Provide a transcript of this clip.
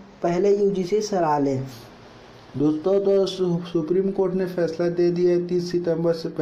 पहले यूजीसी सराह लें दोस्तों तो सुप्रीम कोर्ट ने फैसला दे दिया है तीस सितंबर से